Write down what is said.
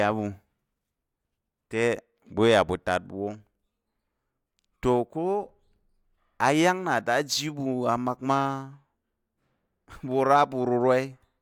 á ɓu te ɓu iya ɓu tat ɓu wóng, toh ko á yang nna ta̱ a ji ɓu a mak mma ɓu ra pa̱ uruwra ia,